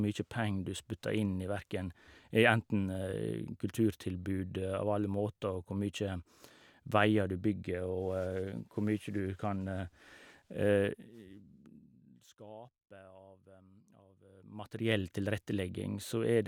mye penger du spytter inn i hverken i enten kulturtilbud av alle måter, og hvor mye veier du bygger, og hvor mye du kan skape av av materiell tilrettelegging, så er